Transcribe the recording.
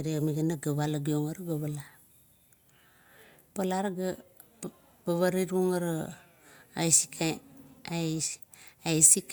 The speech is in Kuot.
ire migana ga, palagiong are ga pala, palar ga parirong asik kai, aisik